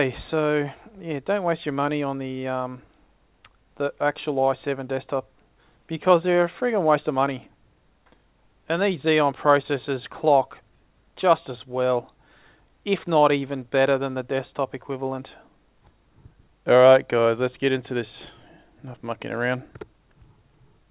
so yeah don't waste your money on the um, the actual i7 desktop because they're a friggin waste of money and these Xeon processors clock just as well, if not even better than the desktop equivalent. Alright guys, let's get into this. Enough mucking around.